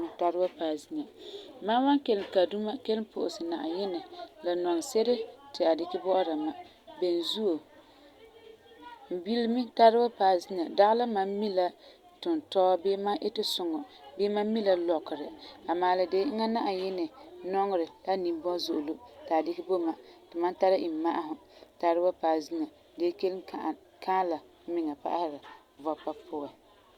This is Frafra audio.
tari wa paɛ zina. Mam wan kelum kpa duma pu'usɛ Na'ayinɛ la nɔŋerɛ se'ere ti a dikɛ bɔ'ɔra mam. Beni zuo, n bilemi tari wa paɛ zina, dagi la mam mi LA tintɔɔ bii mam itesuŋɔ bii mam mi la lɔkerɛ. Amaa la de la eŋa Na'ayinɛ nɔŋerɛ la a nimbɔzo'olum ta dikɛ bo mam, ti mam tara imma'asum tari wa paɛ zina gee kelum kã kaala n miŋa pa'ahera vɔpa puan.